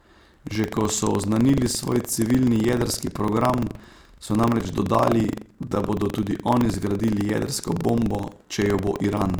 Že ko so oznanili svoj civilni jedrski program, so namreč dodali, da bodo tudi oni zgradili jedrsko bombo, če jo bo Iran.